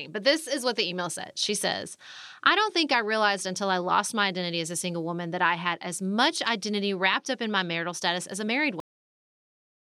But this is what the email said. She says, I don't think I realized until I lost my identity as a single woman that I had as much identity wrapped up in my marital status as a married